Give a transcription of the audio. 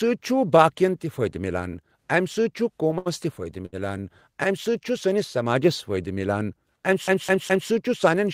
سۭتۍ چھُ باقٮ۪ن تہِ فٲیدٕ میلان۔ اَمہِ سۭتۍ چھُ قومَس تہِ فٲیدٕ میٛلان۔ اَمہِ سۭتۍ چھُ سٲنِس سَماجس فٲیدٕ میٛلان۔ اَمہِ سۭتۍ چھُ ساٮنٮ۪ن